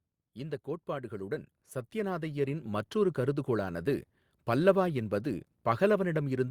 இந்த கோட்பாடுகளுடன் சத்யநாதையரின் மற்றொரு கருதுகோளானது, "பல்லவா" என்பது பஹலவனிடமிருந்து